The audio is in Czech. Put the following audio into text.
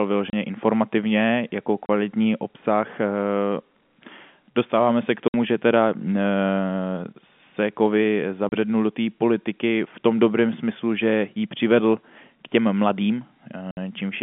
vyloženě informativně, jako kvalitní obsah eh, dostáváme se k tomu, že teda eh, se Kovy zabřednul do té politiky v tom dobrém smyslu, že ji přivedl k těm mladým, eh, čímž